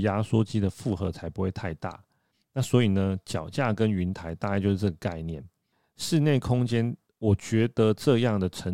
压缩机的负荷才不会太大。那所以呢，脚架跟云台大概就是这个概念。室内空间，我觉得这样的承